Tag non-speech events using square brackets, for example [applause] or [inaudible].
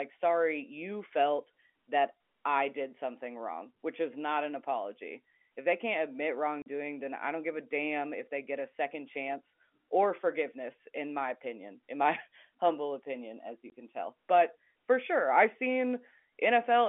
like, sorry, you felt that I did something wrong, which is not an apology. If they can't admit wrongdoing, then I don't give a damn if they get a second chance or forgiveness, in my opinion, in my [laughs] humble opinion, as you can tell. But for sure, I've seen NFL